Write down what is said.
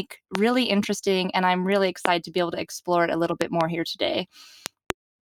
really interesting, and I'm really excited to be able to explore it a little bit more here today.